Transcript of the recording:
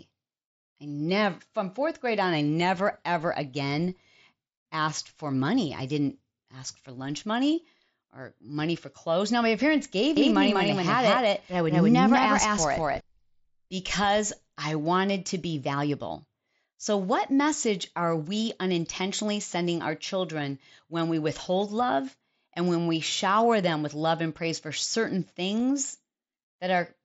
I never, from fourth grade on, I never ever again asked for money. I didn't ask for lunch money or money for clothes. Now, my parents gave me money when they had it, but I would never ask for it because I wanted to be valuable. So what message are we unintentionally sending our children when we withhold love and when we shower them with love and praise for certain things that are